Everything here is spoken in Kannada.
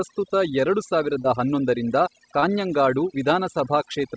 ಪ್ರಸ್ತುತ ಎರಡು ಸಾವಿರದ ಹನ್ನೊಂದರಿಂದ ಕಾಞ್ಞಂಗಾಡು ವಿಧಾನಸಭಾ ಕ್ಷೇತ್ರವನ್ನು